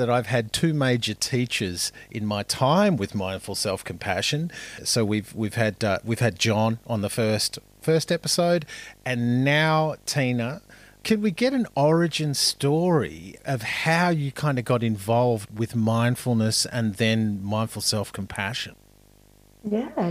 that I've had two major teachers in my time with mindful self compassion. So we've we've had uh, we've had John on the first first episode, and now Tina. Can we get an origin story of how you kind of got involved with mindfulness and then mindful self compassion? Yeah,